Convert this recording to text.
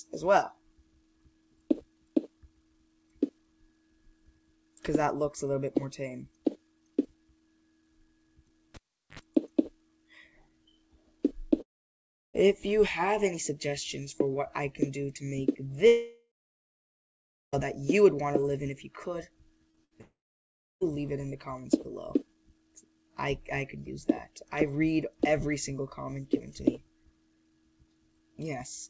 as well. because that looks a little bit more tame. if you have any suggestions for what I can do to make this that you would want to live in if you could, leave it in the comments below. I, I could use that. I read every single comment given to me. Yes,